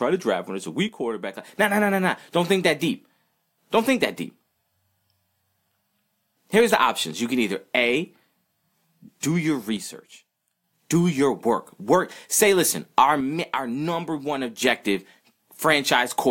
try to draft when it's a weak quarterback. Nah, nah, nah, nah, nah. Don't think that deep. Don't think that deep. Here's the options. You can either A, do your research do your work. Work. Say, listen, our our number one objective, franchise